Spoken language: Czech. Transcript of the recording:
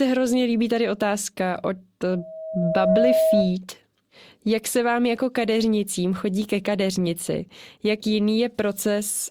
hrozně líbí tady otázka od Bubbly Feet. Jak se vám jako kadeřnicím chodí ke kadeřnici? Jak jiný je proces